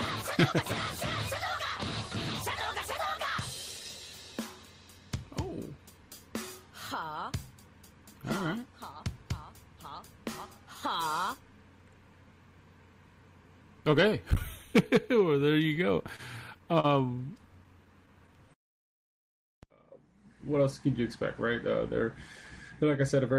oh. Ha. All right. Ha. Ha. Ha. Ha. Okay. well, there you go. Um, what else could you expect, right? Uh, they're, they're, like I said, a very